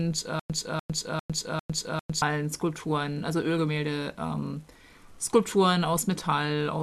Malen, Skulpturen, also Ölgemälde, ähm, Skulpturen aus Metall,